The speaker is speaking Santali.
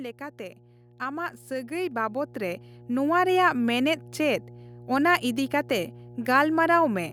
ᱞᱮᱠᱟᱛᱮ, ᱟᱢᱟᱜ ᱥᱟᱹᱜᱟᱹᱭ ᱵᱟᱵᱚᱛ ᱨᱮ ᱱᱚᱣᱟ ᱨᱮᱭᱟᱜ ᱢᱮᱱᱮᱫ ᱪᱮᱫ ᱚᱱᱟ ᱤᱫᱤᱠᱟᱛᱮ ᱜᱟᱞᱢᱟᱨᱟᱣ ᱢᱮ ᱾